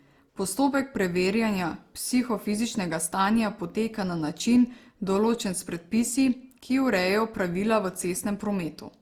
Postopek preverjanja psihofizičnega stanja poteka na način, določen s predpisi, ki urejajo pravila v cestnem prometu.